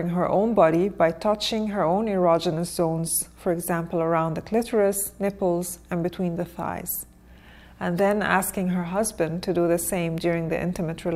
her own body by touching her own erogenous zones, for example, around the clitoris, nipples, and between the thighs, and then asking her husband to do the same during the intimate